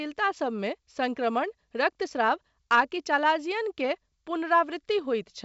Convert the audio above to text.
जटिलतासबमे, सङ्क्रमण, रक्तस्राव, आकि चालाज़ियन के पुनरावृत्ति होइत